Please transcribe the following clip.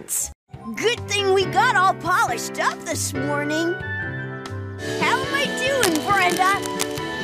Good thing we got all polished up this morning. How am I doing, Brenda?